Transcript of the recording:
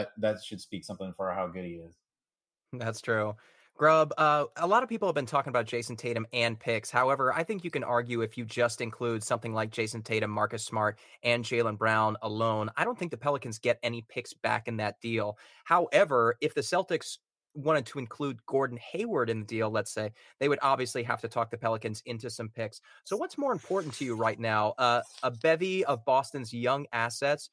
that should speak something for how good he is. That's true. Grubb, uh, a lot of people have been talking about Jayson Tatum and picks. However, I think you can argue if you just include something like Jayson Tatum, Marcus Smart, and Jaylen Brown alone, I don't think the Pelicans get any picks back in that deal. However, if the Celtics wanted to include Gordon Hayward in the deal, let's say, they would obviously have to talk the Pelicans into some picks. So, what's more important to you right now, uh, a bevy of Boston's young assets,